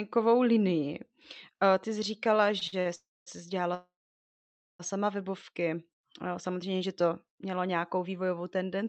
myšlenkovou linii, Eh, ty jsi říkala, že jsi dělala sama webovky. Eh, samozřejmě, že to mělo nějakou vývojovou tendenci,